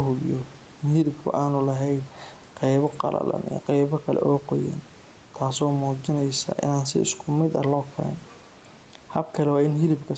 hubiyo in hilibku aanu lahayn qaybo qalalan iyo qaybo kale oo qoyan, taas oo muujinaysa inaan si isku mid ah loo karin. Hab kale waa in hilibka